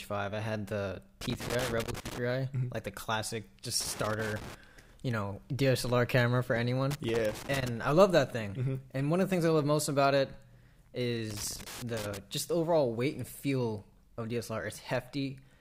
GH5, I had the T3i, Rebel T3i, mm-hmm. like the classic, just starter, you know, DSLR camera for anyone. Yeah. And I love that thing. Mm-hmm. And one of the things I love most about it is the just the overall weight and feel of DSLR. It's hefty